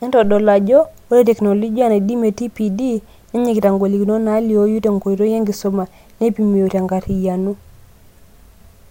Entodol aajo, ore tekinoloji naidiimie TPD, nenyikita ngolikinot naalioyu tenkoitoi enkisuma, neipimi tenkarriyano.